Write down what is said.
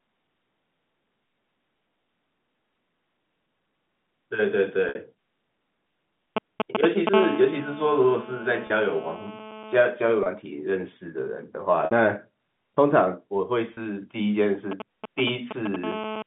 对对对，尤其是尤其是说，如果是在交友网交交友软体认识的人的话，那通常我会是第一件事，第一次